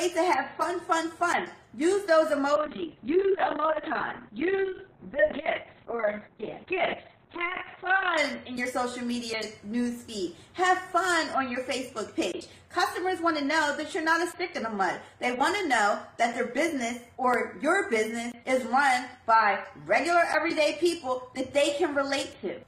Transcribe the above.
to have fun, fun, fun. Use those emojis. Use the emoticons. Use the gifs or yeah, gifs. Have fun in your social media news feed. Have fun on your Facebook page. Customers want to know that you're not a stick in the mud. They want to know that their business or your business is run by regular everyday people that they can relate to.